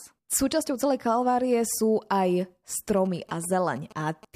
Súčasťou celej kalvárie sú aj stromy a zeleň a